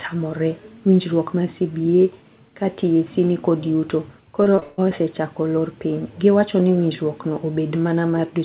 otamore winjruok mar CBA ka TSC nikod yuto, koro oesechako lor piny. Giwacho ni winjruok no obed mana mar